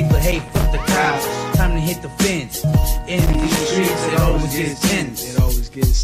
but hey, fuck the cops time to hit the fence. In these streets, it always gets tense. It always gets